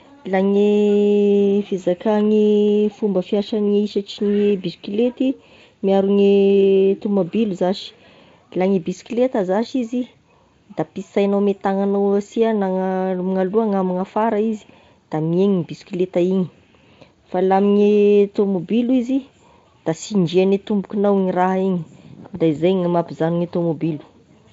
la gne fizaka gne fomba fiasagn'ny hisatra ame bisikilety miaro gne tomobily zash; la agne bisikileta zash izy, da pisahinao ame tagnagnao asia gnana amign'aloha na amign'afara izy da amign'igny bisikileta igny, fa la ame tomobilo izy da sindriagne tombokinao igny raha igny, de zay no mampizano gne tomobilo.